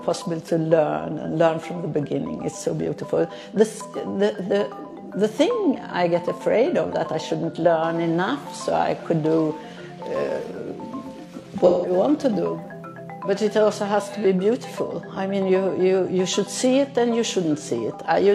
possibility to learn and learn from the beginning, is so beautiful. The, the, the, the thing I get afraid of that I shouldn't learn enough so I could do uh, what want to do. But it also has to be beautiful. I mean, you, you, you should see it and you shouldn't see it. I used